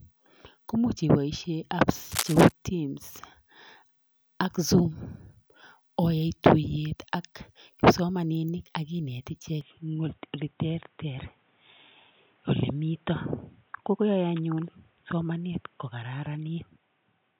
komuch ipoishe apps cheu Teams ak Zoom oyai tuiyet ak kipsomaninik akinet ichek ing' ole terter ole mito kogoyae anyun somanet kokararanit.